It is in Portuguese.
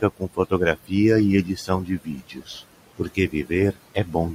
com fotografia e edição de vídeos porque viver é bom